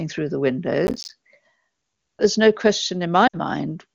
through the windows, there's no question in my mind